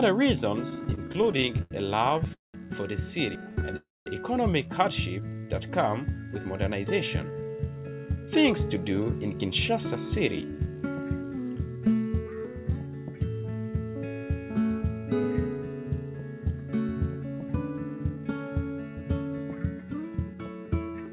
Other reasons including a love for the city and economic hardship that come with modernization. Things to do in Kinshasa City